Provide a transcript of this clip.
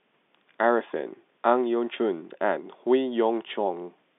Arifin Ang Yau Choon and Howe Yoon Chong